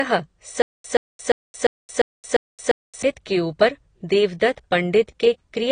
पण्डित के ऊपर, देवदत्त पण्डित के क्रिया